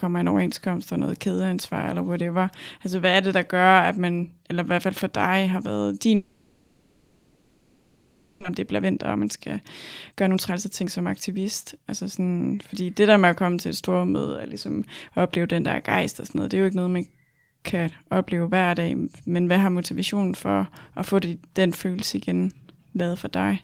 kommer en overenskomst og noget kædeansvar eller whatever? Altså, hvad er det, der gør, at man, eller i hvert fald for dig, har været din selvom det bliver vinter, og man skal gøre nogle trælse ting som aktivist? Altså sådan, fordi det der med at komme til et stort møde, og ligesom opleve den der rejst og sådan noget, det er jo ikke noget, man kan opleve hver dag, men hvad har motivationen for at få det, den følelse igen været for dig?